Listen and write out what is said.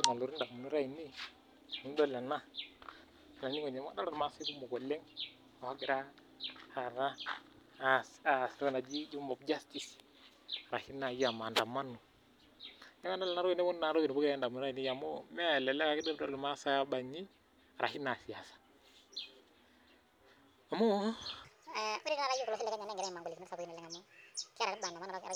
nalotu ndamunot ainei tanadol ena adol irmaasai kumok oleng ogira taata aas entoki naji mob justice ashu maandamano na kadol enatoki nelotu ndamunot ainei amu melelek ake pidol irmaasai kumok oba nji arashu Siasa amu ore yiok kingira aimaa ngolikinot kumok amu kiata ake maandamano